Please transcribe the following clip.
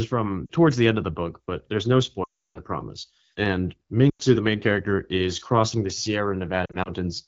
is from towards the end of the book, but there's no spoilers, promise. And Ming Tsu, the main character, is crossing the Sierra Nevada mountains